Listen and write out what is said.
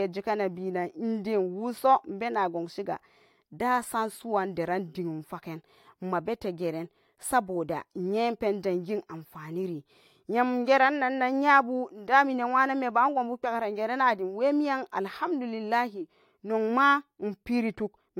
za ganne benan inde nowoso mbena gunshiga dasa in soran deran wokum faken mabetegeran saboda nyen pen zangen anfani keri yem ingeran nyabu nenwanan mebanan gunbu benrangrana dem wemiyan alhamdulillahi nokma impere toc